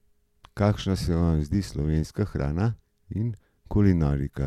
Kakšna sem vam zdita slovenska hrana in kulinarika?